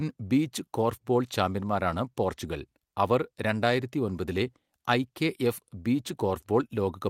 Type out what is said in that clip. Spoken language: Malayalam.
ബീച്ച് കോർഫ്ബോൾ ചാമ്പ്യൻമാരാണ് പോർച്ചുഗൽ, അവർ രണ്ടായിരത്തി ഒമ്പതിലെ ഐകെഎഫ് ബീച്ച് കോർഫ്ബോൾ ലോകകപ്പ്